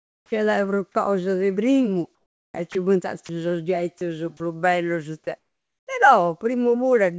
ci ada pru cosa de primu, ca ci funti attras oggettusu pru bellusu de. Però! Primmu pura